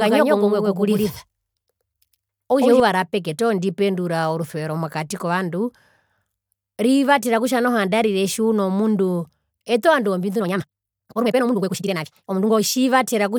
nyoko ngwi ngwekukurisa okutja eyuva rapeke toho ndipendura orusuvero mokati kovandu rivatera kutja noho andarire tjiunomundu ete ovandu wombindu nonyama porumwe peno mundu ngwekutjitire navi omundu ngo tjivatera